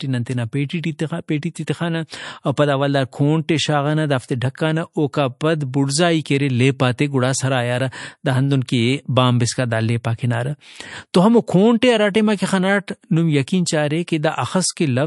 نن تینا پیٹی ٹی تخا پیٹی تے تخانہ اور پدا ولدا کھونٹے شاغانہ دافتے ڈھکانہ اوکا پد بڑزائی کہ ارے لیپاتے گڑا سرایارہ دا ہندن کہ بامب اسکا دا لیپاک ہنارہ۔ تو ہمو کھونٹے ہراٹائماکہ خناٹ نم یقین چارے کہ دا ہخس لوظ